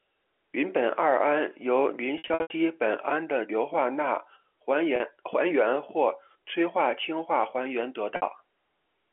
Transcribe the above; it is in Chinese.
邻苯二胺由邻硝基苯胺的硫化钠还原或催化氢化还原得到。